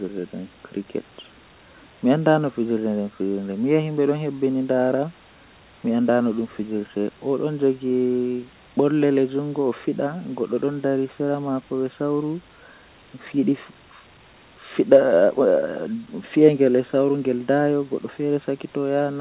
laamu e